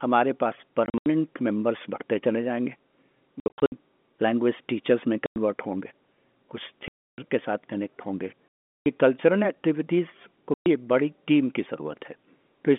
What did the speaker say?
हमारे पास permanent members बढ़ते चले जाएंगे जो खुद लैंग्वेज टीचर्स में कन्वर्ट होंगे कुछ के साथ कनेक्ट होंगे कल्चरल एक्टिविटीज़ को भी एक बड़ी टीम की ज़रूरत है तो इस